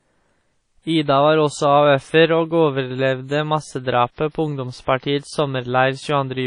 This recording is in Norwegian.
Ida var også AUF-er og overlevde massedrapet på ungdomspartiets sommerleir 22.